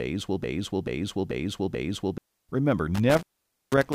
phase will be Remember,